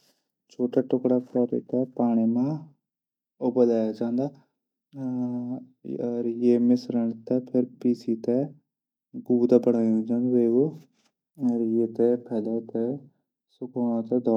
छुटा छुटा टुकडा कैरी की पाणी मा उबलै जांदा ये मिश्रण थै फिर पीसी थै गूदा बणेये जांदू फिर ये थै फैले की सुखणो कुण